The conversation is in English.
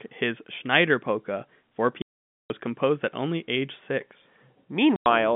his Schneider Polka for was composed at only age six. Meanwhile,